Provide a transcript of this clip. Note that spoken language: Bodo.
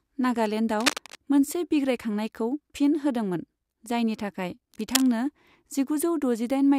नागालेन्डाव मोनसे बिग्रायखांनायखौ फिन होदोंमोन, जायनि थाखाय बिथांनो जिगुजौ दजिदाइन